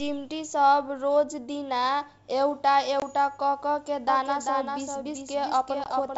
चिम्टी सब रोज दिना एउटा एउटा क क के दाना सब बिस बिसके अपन खोतामे